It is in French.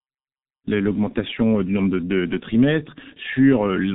sur euh, l'augmentation euh, du nombre de, trimestres, sur